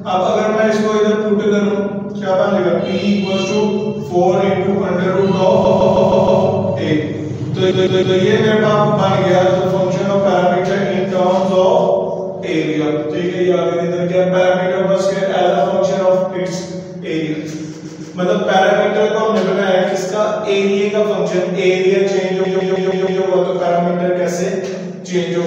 अगर मैं इसको इधर पुट करूं क्या बनेगा p 4 under root of a तो ये मतलब पैरामीटर को हमने बनाया किसका एरिया का फंक्शन एरिया चेंज होगा तो पैरामीटर कैसे चेंज